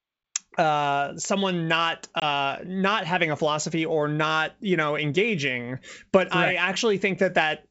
uh, someone not uh, not having a philosophy or not you know engaging but right. i actually think that that